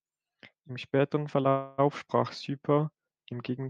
Im späteren Verlauf sprach Süper, im